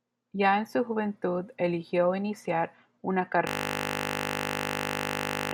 Ya en su juventud eligió iniciar una carrera